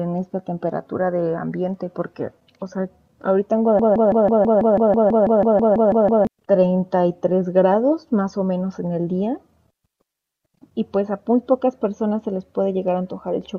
en esta temperatura de ambiente, porque, o sea, ahorita en Guadalajara 33 grados más o menos en el día Y pues a muy pocas personas se les puede llegar a antojar el